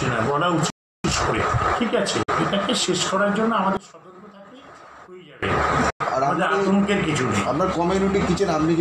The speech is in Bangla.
না বলা উচিত করে ঠিক আছে এটাকে শেষ করার জন্য আমাদের সতর্ক থাকলে হয়ে যাবে আর আমাদের আতঙ্কের কিছু নেই আপনার কমিউনিটি কিচেন আপনি